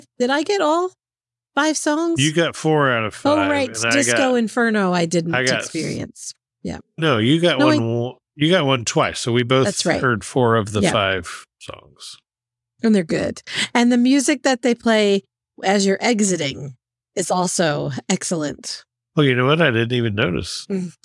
did I get all five songs? You got four out of oh, five. Oh right, Disco got, Inferno. I didn't I got, experience. Yeah. No, you got no, one. I, you got one twice. So we both right. heard four of the yeah. five songs. And they're good. And the music that they play as you're exiting is also excellent. Well, you know what? I didn't even notice. Mm.